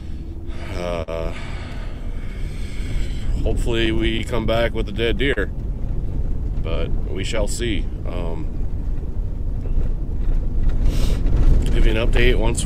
Uh, hopefully we come back with a dead deer, but we shall see. Um, give you an update once